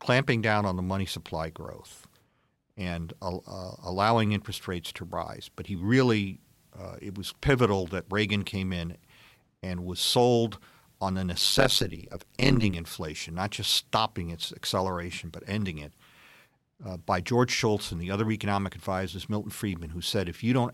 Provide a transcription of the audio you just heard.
clamping down on the money supply growth and uh, allowing interest rates to rise. But he really, uh, it was pivotal that Reagan came in and was sold on the necessity of ending inflation, not just stopping its acceleration, but ending it. Uh, by George Shultz and the other economic advisors, Milton Friedman, who said, if you don't